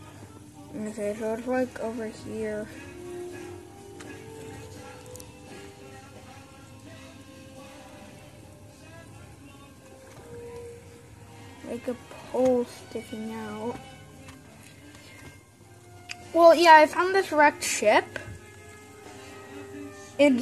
Okay, so it's like over here. Like a pole sticking out. Well, yeah, I found this wrecked ship in